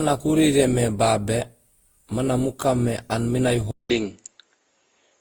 nak urirénaal mé babé ma nak mukaan mé aan miin uyuho ling